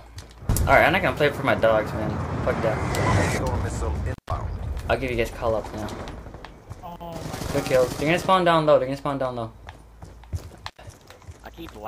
right, I'm not gonna play for my dogs, man. Fuck that. I'll give you guys call up now. Good kills. They're gonna spawn down low. They're gonna spawn down low. I keep